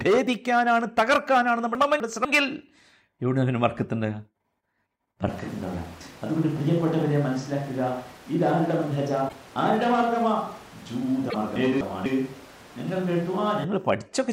ഭേദിക്കാനാണ് തകർക്കാനാണ് നമ്മുടെ ശ്രമമെങ്കിൽ എവിടെ അതിന് വർക്കത്തുണ്ട് വർക്കത്തുണ്ടാവില്ല അതുകൊണ്ട് പ്രിയപ്പെട്ടവരെ മനസ്സിലാക്കുക ഇതാരുടെ മൻഹജ ആരുടെ മാർഗമാ ജൂതമാർഗമാണ് ഏത് ഞങ്ങൾ കേട്ടു ആ ഞങ്ങൾ പഠിച്ചൊക്കെ